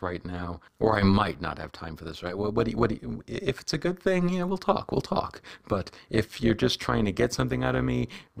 right now, or I might not have time for this right. What what do you, what do you, if it's a good thing? You know, we'll talk. We'll talk. But if you're just trying to get something out of me